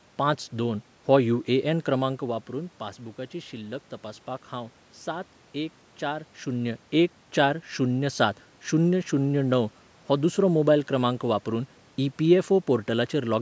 पांच दोन हो यु.ए.एन. क्रमांक वापरून पासबुकाची शिल्लक तपासपाक हांव सात एक चार शुन्य एक चार शुन्य सात शुन्य शुन्य णव हो दुसरो मोबायल क्रमांक वापरून ई.पी.एफ.ओ. पोर्टलाचेर